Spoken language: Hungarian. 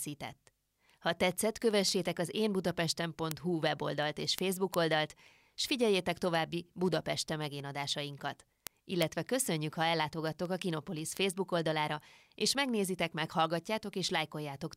készített. Ha tetszett, kövessétek az énbudapesten.hu weboldalt és Facebook oldalt, s figyeljétek további Budapest Temegén adásainkat illetve köszönjük, ha ellátogattok a Kinopolis Facebook oldalára, és megnézitek, meghallgatjátok és lájkoljátok